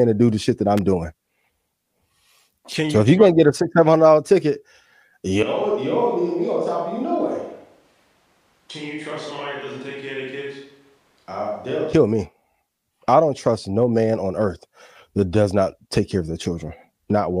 to do the shit that I'm doing. Can so if you're gonna get a six seven hundred dollar ticket, you don't you don't need me on top of you. No way. Can you trust somebody that doesn't take care of their kids? Uh, they'll kill me. I don't trust no man on earth that does not take care of their children. Not